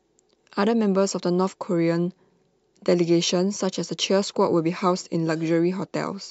other members of the north Korean delegation such as the cheer squad will be housed in luxury hotels